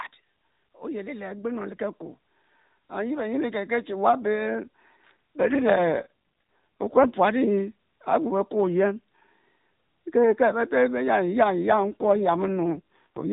oyeli le agbene le kekuo and ye benyen ikekel che wabe be ri le okuen puat nyi awu be kuo oyen ekeki kel benyiam yiam yiam nku ayiam nnu,